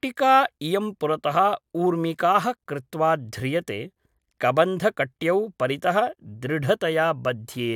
शाटिका इयं पुरतः ऊर्मिकाः कृत्वा ध्रियते, कबन्धकट्यौ परितः दृढतया बध्येते